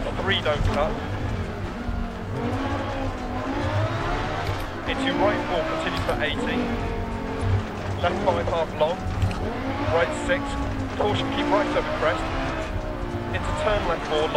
three, don't cut. to your right, four, continues for 80. Left five, half long. Right six, caution, keep right over crest. Into turn left four,